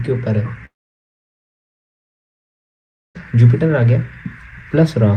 के ऊपर है जुपिटर आ गया प्लस राहु